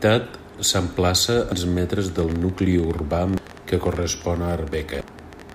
s'emplaça metres del nucli urbà que correspon a Arbeca.